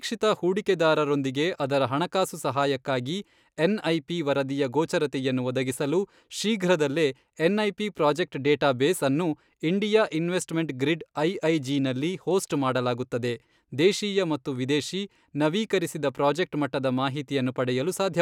ಹೂಡಿಕೆದಾರರೊಂದಿಗೆ ಅದರ ಹಣಕಾಸು ಸಹಾಯಕ್ಕಾಗಿ ಎನ್ಐಪಿ ವರದಿಯ ಗೋಚರತೆಯನ್ನು ಒದಗಿಸಲು ಶೀಘ್ರದಲ್ಲೇ ಎನ್ಐಪಿ ಪ್ರಾಜೆಕ್ಟ್ ಡೇಟಾಬೇಸ್ ಅನ್ನು ಇಂಡಿಯಾ ಇನ್ವೆಸ್ಟ್ಮೆಂಟ್ ಗ್ರಿಡ್ ಐಐಜಿ ನಲ್ಲಿ ಹೋಸ್ಟ್ ಮಾಡಲಾಗುತ್ತದೆ ದೇಶೀಯ ಮತ್ತು ವಿದೇಶಿ, ನವೀಕರಿಸಿದ ಪ್ರಾಜೆಕ್ಟ್ ಮಟ್ಟದ ಮಾಹಿತಿಯನ್ನು ಪಡೆಯಲು